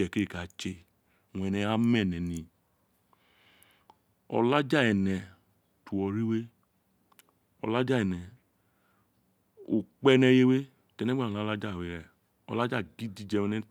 itsi kiri ka tse owun e mi ene ní olaja ene ti uwo ri we olaja ene o kpe ni ẹyewe ti ẹnẹ gba no ọlaja we kpe ren olaja gidije ene